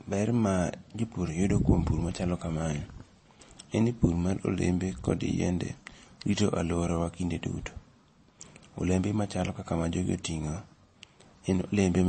Ber mar jopur yudo kuom pur machalo kamae, en ni pur mar olembe kod yiende rito aluorawa kinde duto. olembe machalo kaka ma jogi otingo', en olembe